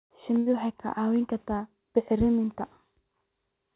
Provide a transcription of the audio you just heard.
Shinnidu waxay kaa caawin kartaa bacriminta